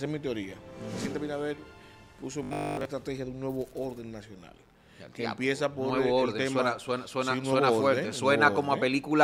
esa es mi teoría. Siempre Binader puso en marcha una estrategia de un nuevo orden nacional empieza por tema, Suena, fuerte, suena como a película